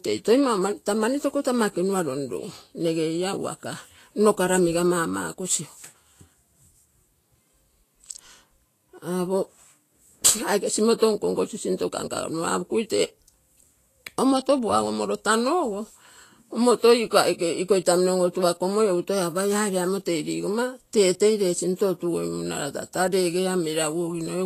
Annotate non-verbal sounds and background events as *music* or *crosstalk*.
tai toi taa mani tokoto ama ekenua lonlogu. Nne ia uaga nno karamiga mamakosigu apo *noise* aike sinto nkonkosi kankagamologui apogui tee omoto puagomolo taa nogoo. Omo toi iko aike itamino onotugagomoi egu toi apai ahh ei amo tei liga tetei ree simto otugoimu naraa taa regea meragu okino